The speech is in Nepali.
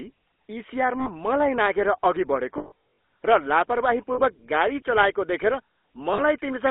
इसिआरमा मलाई नाघेर अघि बढेको र लापरवाहीपूर्वक गाडी चलाएको देखेर मलाई तिमीसँग